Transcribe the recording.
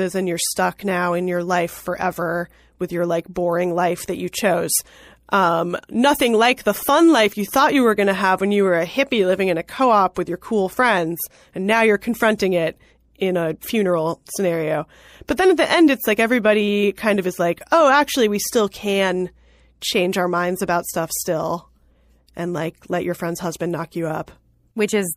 and you're stuck now in your life forever with your like boring life that you chose. Um, nothing like the fun life you thought you were going to have when you were a hippie living in a co op with your cool friends, and now you're confronting it in a funeral scenario. But then at the end, it's like everybody kind of is like, oh, actually, we still can change our minds about stuff still and like let your friend's husband knock you up. Which is